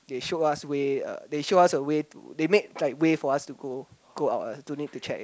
they show us way they show us a way to they make like way for us like to go go out ah don't need to check